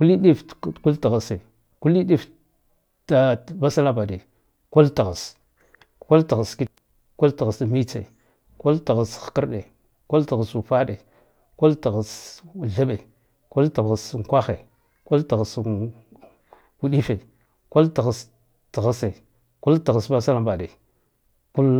kul uɗig t kul tghasse, kul uɗif “tad” vaslambaɗe kul tghas kul tghas ki. kul tghas mitse, kul tghas khkarɗe kul tghas ufaɗe kul tghas tsaɓɓe kul tghas unkwaghe kul tghas uɗife kul tgahs tghasse kul tghas vaslambaɗe kul